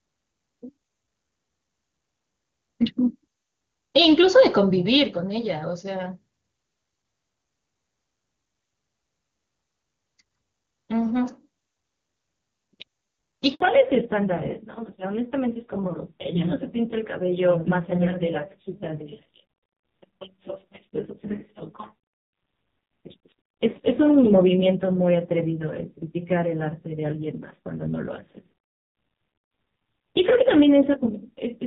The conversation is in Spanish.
ujú. E incluso de convivir con ella, o sea. ujú. ¿Y cuáles estándares, no? O sea, honestamente es como, ella no se pinta el cabello más allá de la cajita de esos expertos en esto. Es, es un movimiento muy atrevido el criticar el arte de alguien más cuando no lo haces. Y creo que también eso como es,